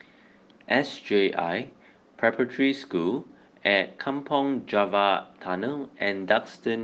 S J I Preparatory School Kampong Java Tunnel and Duxton